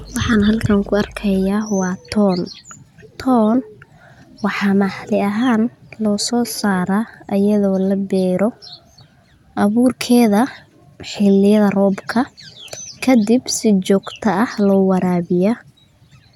Waxaan halkan ku argayah wa toon toon wax mahdi ahan lososarah ayado labairo aburkada xiliyada roobka ka dhib si jogto ah lo warawiya